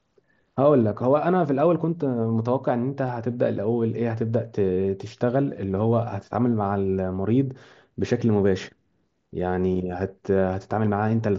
هقول لك هو انا في الاول كنت متوقع ان انت هتبدا الاول ايه هتبدا ت- تشتغل اللي هو هتتعامل مع المريض بشكل مباشر يعني هت هتتعامل معاه انت اللي